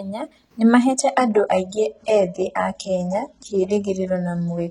nĩ maheete andũ aingĩ ethĩ a Kenya kĩĩrĩgĩrĩro na mweke.